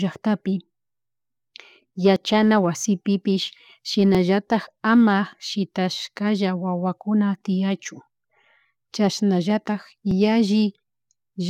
llaktapi yachana wasipípish shinallatak ama shitashkalla wawakuna tiyachu chashllatak yalli